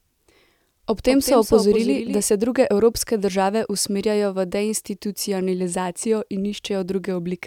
Ob tem so opozorili, da se druge evropske države usmerjajo v deinstitucionalizacijo in iščejo druge oblike